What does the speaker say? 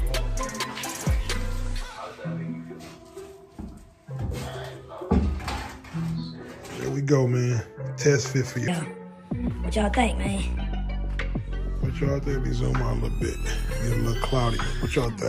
go, man. Test fit for y'all. What y'all think, man? What y'all think? Let me zoom out a little bit. Get a little cloudy. What y'all think?